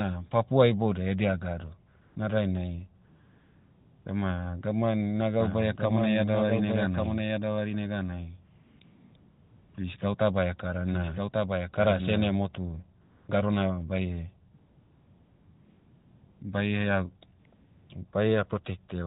na, papua iboudai edia gado. Na dainai, bema gavman na gau bae kamonaia davari neganai, please gauta bae kara na, tada sene motu, gadona baie- baieha- baia protect'ia